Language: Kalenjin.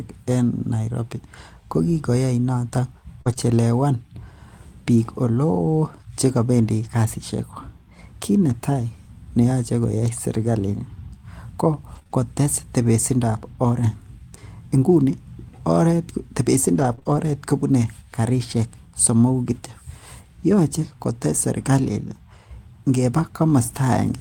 en Nairobi, ko kikoyai noton kochelewan bik chekobendi kasisiekwak, kinoyoe koyai serkalit ko kotes tepesindab oret . Inguni tepesindab oret kobunei karisiek somoku kityo. Yoche kotes serkalit ingebaa